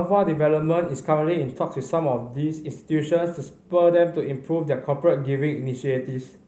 Alpha Development is currently in talks with some of these institutions to spur them to improve their corporate giving initiatives